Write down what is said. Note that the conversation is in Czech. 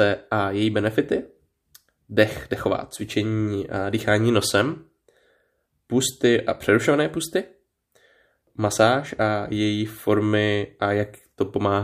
a její benefity, dech, dechová cvičení a dýchání nosem, pusty a přerušované pusty, masáž a její formy a jak to pomáhá